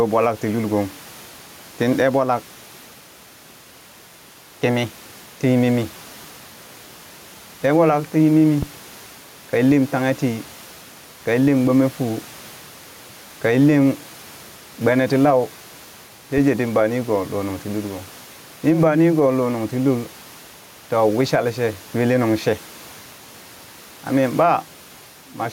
ɓwalak ti lul gong tin ɗe ɓolak kimi ti nyimimi ɗe ɓolak ti nyimimi ka yillim tanghe ti ka yillim gbopme fuu, ka yillim gbene ti lau, sheje tin ba nigo lo nung ti lul gong min ba nigo loo nungti lul, to wishal she dwilinung she, ami ɓa ma